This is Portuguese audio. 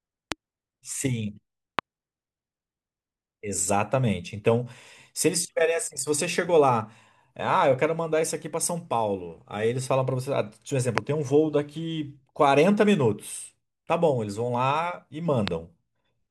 Sim, exatamente. Então, se eles tiverem assim, se você chegou lá, ah, eu quero mandar isso aqui pra São Paulo. Aí eles falam pra você, ah, por exemplo, tem um voo daqui 40 minutos. Tá bom, eles vão lá e mandam.